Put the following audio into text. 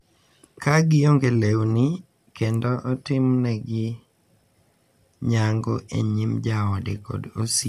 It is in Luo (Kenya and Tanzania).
Ka gionge lewni, kendo itimonegi nyango e nyim joode kod